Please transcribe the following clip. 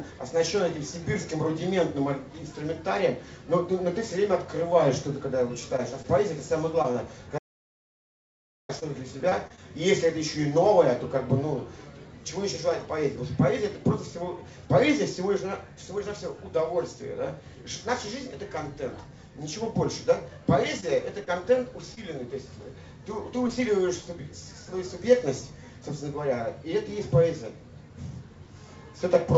оснащен этим сибирским рудиментным инструментарием, но ты, но ты все время открываешь что-то, когда его читаешь. А в поэзии это самое главное, когда что-то для себя, и если это еще и новое, то как бы, ну, чего еще желает поэзия? Потому что поэзия это просто всего, поэзия всего лишь, на, всего лишь на все удовольствие, да? Наша жизнь это контент, ничего больше, да? Поэзия это контент усиленный, то есть э, ты, ты усиливаешь суб, свою субъектность, собственно говоря, и это и есть поэзия. Все так